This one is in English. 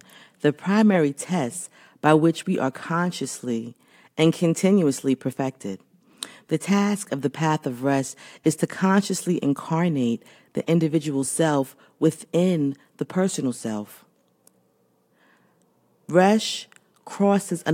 the primary test by which we are consciously and continuously perfected. The task of the path of Resh is to consciously incarnate the individual self within the personal self. Resh crosses